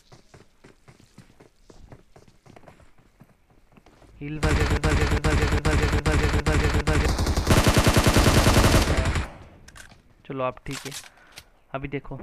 हिल वगैरह चलो आप ठीक है अभी देखो